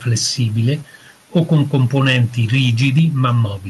flessibile o con componenti rigidi ma mobili.